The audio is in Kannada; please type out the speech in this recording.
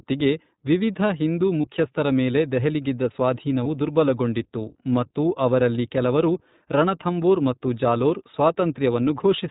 ಹೊತ್ತಿಗೆ, ವಿವಿಧ ಹಿಂದೂ ಮುಖ್ಯಸ್ಥರ ಮೇಲೆ ದೆಹಲಿಗಿದ್ದ ಸ್ವಾಧೀನವು ದುರ್ಬಲಗೊಂಡಿತ್ತು ಮತ್ತು ಅವರಲ್ಲಿ ಕೆಲವರು ರಣಥಂಭೋರ್ ಮತ್ತು ಜಾಲೋರ್ ಸ್ವಾತಂತ್ರ್ಯವನ್ನು